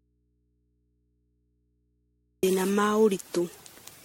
mathĩna ma ũritũ.